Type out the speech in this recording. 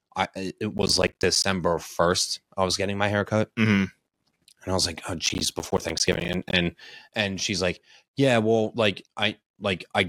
I it was like December first. I was getting my haircut, mm-hmm. and I was like, oh, geez, before Thanksgiving, and and and she's like, yeah, well, like I like I